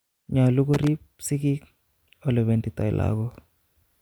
Nyolu koriip sigiik olependitoo lagok